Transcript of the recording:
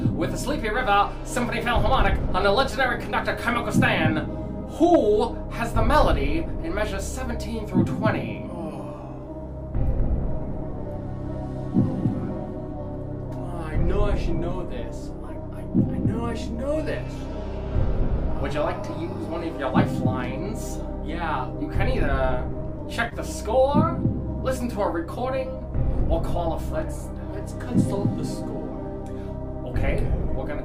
with the Sleepy River Symphony Philharmonic on the legendary conductor Kamiko Stan, who has the melody in measures 17 through 20. Oh, I know I should know this. I, I, I know I should know this. Would you like to use one of your lifelines? Yeah, you can either check the score, listen to a recording, or call a let's let's consult the score. Okay, we're gonna